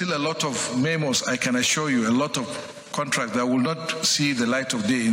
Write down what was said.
a lot of memos, I can assure you, a lot of contracts that will not see the light of day in,